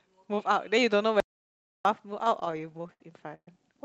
move up then you don't know whether bus move up or you move in front